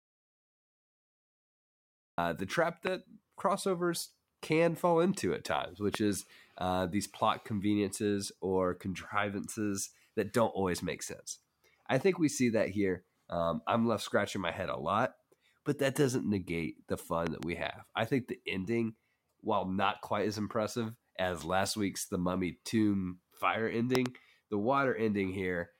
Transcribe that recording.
uh, the trap that crossovers can fall into at times, which is uh, these plot conveniences or contrivances that don't always make sense. I think we see that here. Um, I'm left scratching my head a lot, but that doesn't negate the fun that we have. I think the ending, while not quite as impressive as last week's The Mummy Tomb fire ending, the water ending here